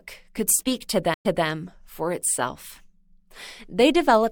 could speak to them for itself. They developed